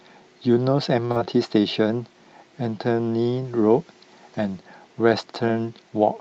Eunos M R T Station Anthony Road and Western Walk